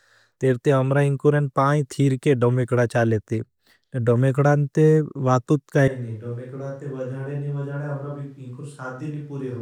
ते वजाननें एक अलोगी